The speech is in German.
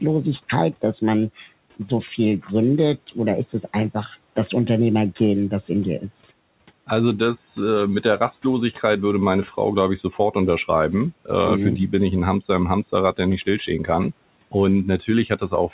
Rastlosigkeit, dass man so viel gründet oder ist es einfach das Unternehmergehen, das in dir ist? Also das äh, mit der Rastlosigkeit würde meine Frau, glaube ich, sofort unterschreiben. Äh, mhm. Für die bin ich ein Hamster im Hamsterrad, der nicht stillstehen kann. Und natürlich hat das auch viel